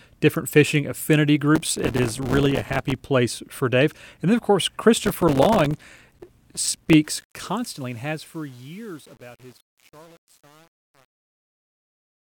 different fishing affinity groups. It is really a happy place for Dave. And then, of course, Christopher Long speaks constantly and has for years about his Charlotte Signs project and his